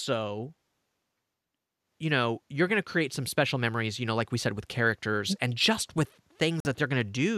also, you know, you're going to create some special memories, you know, like we said with characters mm. and just with things that they're going to do